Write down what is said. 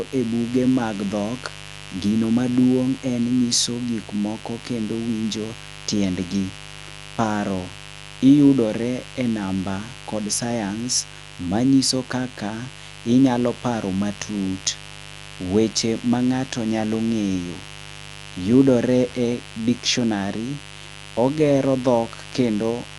e buge mag dhok, gino maduong' en nyiso gik moko kendo winjo tiendgi. Paro, iyudore e namba kod science manyiso kaka inyalo paro matut. Weche ma ngáto nyalo ngéyo yudore e dictionary. Ogero dhok kendo